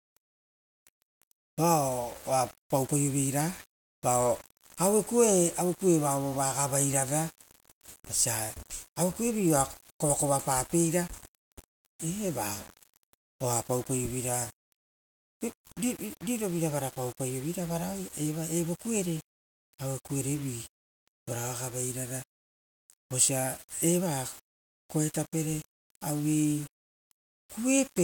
Vao oa pauparoveira aukue vova agavainara vosia au kuevi oa kovakova pa pei ra eva oara pauparovera, riovira vara pauparoveira, evo kuire aue kwovi vara. Agavairara vosia eva koetapere auei koepire,